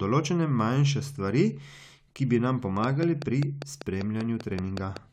določene manjše stvari, ki bi nam pomagale pri spremljanju treninga.